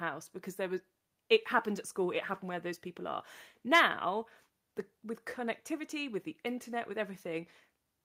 house because there was it happened at school it happened where those people are now the, with connectivity with the internet with everything